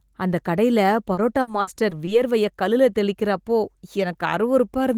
அந்த கடைல பரோட்டா மாஸ்டர் வியர்வைய கல்லுல தெளிக்கிற அப்போ எனக்கு அருவருப்பா